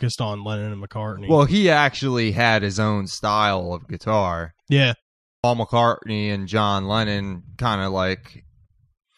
on Lennon and McCartney. Well, he actually had his own style of guitar. Yeah, Paul McCartney and John Lennon kind of like